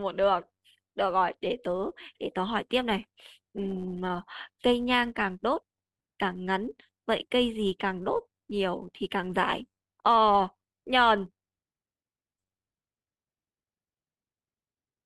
được được rồi để tớ để tớ hỏi tiếp này Ừm, à, cây nhang càng đốt càng ngắn vậy cây gì càng đốt nhiều thì càng dài ờ nhờn